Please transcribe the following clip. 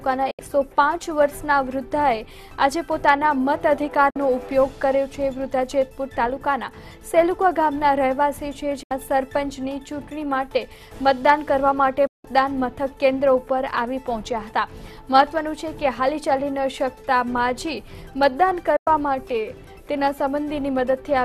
તાલુકાના એકસો પાંચ વર્ષના વૃદ્ધાએ આજે પોતાના મત અધિકારનો ઉપયોગ કર્યો છે વૃદ્ધા જેતપુર તાલુકાના સેલુકા ગામના રહેવાસી છે જ્યાં સરપંચની ચૂંટણી માટે મતદાન કરવા માટે મતદાન મથક કેન્દ્ર ઉપર આવી પહોંચ્યા હતા મહત્વનું છે કે હાલી ચાલી ન શકતા માજી મતદાન કરવા માટે તેના સંબંધીની મદદથી